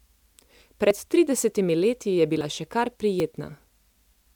Pred tridesetimi leti je bila še kar prijetna.